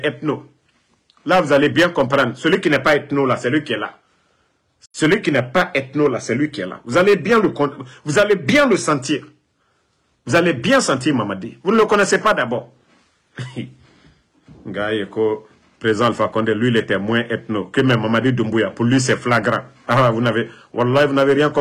ethno. Là, vous allez bien comprendre. Celui qui n'est pas ethno, là, c'est lui qui est là. Celui qui n'est pas ethno, là, c'est lui qui est là. Vous allez bien le, vous allez bien le sentir. Vous allez bien sentir Mamadi. Vous ne le connaissez pas d'abord. Gaïeko, présent, Alpha Condé, lui, il était moins ethno que même Mamadi Doumbouya. Pour lui, c'est flagrant. Ah, vous n'avez, vous n'avez rien